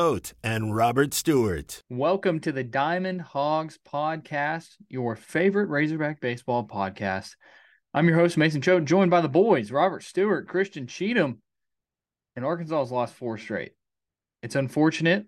Choate and Robert Stewart. Welcome to the Diamond Hawgs Podcast, your favorite Razorback baseball podcast. I'm your host, Mason Choate, joined by the boys, Robert Stewart, Christian Cheatham, and Arkansas has lost four straight. It's unfortunate,